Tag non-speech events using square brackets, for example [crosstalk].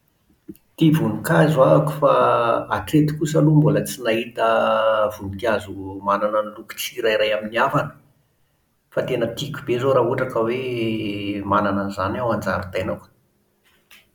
Tia voninkazo aho fa [hesitation] hatreto kosa aloha mbola tsy nahita [hesitation] voninkazo manana ny loko tsirairay amin'ny avana. Fa tena tiako be izao raha ohatra ka hoe [hesitation] manana an'izany aho ao an-jaridainako.